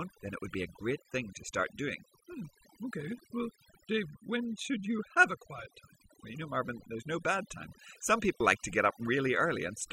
own, then it would be a great thing to start doing. Hmm, okay. Well, Dave, when should you have a quiet time? Well, you know, Marvin, there's no bad time. Some people like to get up really early and